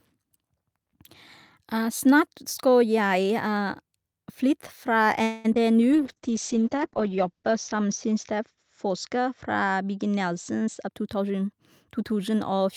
Snart skal jeg flytte fra NTNU til Sintef og jobbe som Sintef-forsker fra begynnelsen av to thousand to tusen og